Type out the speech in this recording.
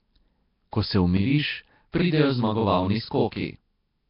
Ko se umiriš, pridejo zmagovalni skoki.